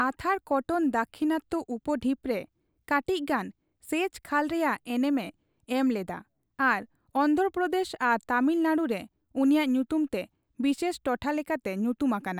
ᱟᱛᱷᱟᱨ ᱠᱚᱴᱚᱱ ᱫᱟᱠᱷᱤᱱᱟᱛᱛᱚ ᱩᱯᱼᱰᱷᱤᱯ ᱨᱮ ᱠᱟᱴᱤᱪ ᱜᱟᱱ ᱥᱮᱪ ᱠᱷᱟᱞ ᱨᱮᱭᱟᱜ ᱮᱱᱮᱢ ᱮ ᱮᱢᱞᱮᱫᱟ ᱟᱨ ᱚᱱᱰᱷᱨᱚ ᱯᱚᱨᱫᱮᱥ ᱟᱨ ᱛᱟᱢᱤᱞᱱᱟᱲᱩ ᱨᱮ ᱩᱱᱤᱭᱟᱜ ᱧᱩᱛᱩᱢ ᱛᱮ ᱵᱤᱥᱮᱥ ᱴᱚᱴᱷᱟ ᱞᱮᱠᱟᱛᱮ ᱧᱩᱛᱩᱢ ᱟᱠᱟᱱᱟ